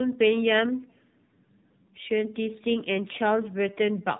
Peng Yam Shui Tit Sing and Charles Burton